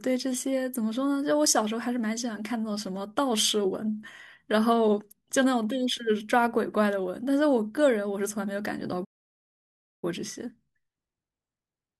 对这些怎么说呢，就我小时候还是蛮喜欢看那种什么道士文，然后就那种电视抓鬼怪的文，但是我个人我是从来没有感觉到过这些。